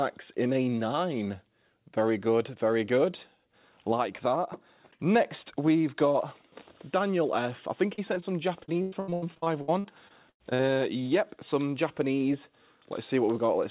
VMAX in a nine. Very good, very good. Like that. Next, we've got Daniel F. I think he sent some Japanese from 151. Uh, yep, some Japanese. Let's see what we've got. Let's